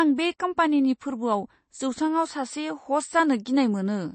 आं बे कम्पानिनि फोर्बोआव जौसाङाव सासे ह'स्ट जानो गिनाय मोनो।